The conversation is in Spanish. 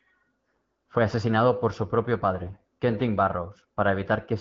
Fue asesinado por su propio padre, Quentin Barrows, para evitar que